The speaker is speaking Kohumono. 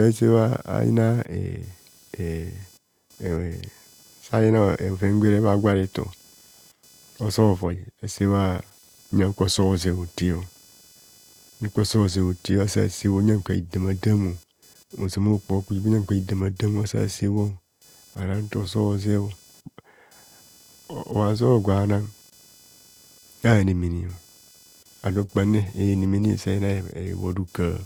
sebha ayina eh eh eh sayina bhoven gwere bhagwaretor oso voi ase bha nyon kwo so zeb ote nyon kwo so seb hoto ase sebho nyon kwa hidama dam ozama okpo okubho nyon kwa hi- dama dam asa sebho ana ntor sor sebho obhazi oro gwa na anemere aru kpamne henemene se na ebhora hikar